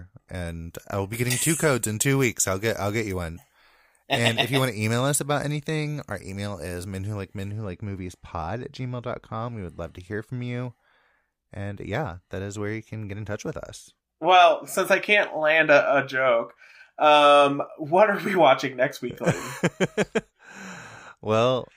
and I will be getting two codes in two weeks. I'll get I'll get you one. And if you want to email us about anything, our email is men who like men who like movies pod at gmail.com. We would love to hear from you. And yeah, that is where you can get in touch with us. Well, since I can't land a, a joke, um, what are we watching next week, Well,